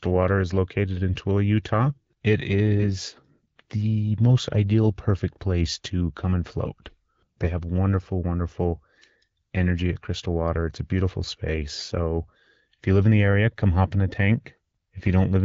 Water is located in Tooele, Utah. It is the most ideal, perfect place to come and float. They have wonderful, wonderful energy at Crystal Water. It's a beautiful space. So if you live in the area, come hop in a tank. If you don't live